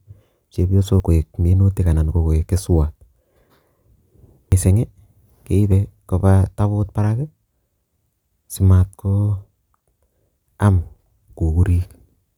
chepyoosok koik minutik anan ko keswot, missing I keibe koba taboot barak ii, simatkoam kukuurik